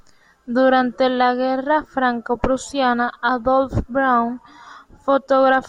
Durante la guerra franco-prusiana Adolphe Braun fotografió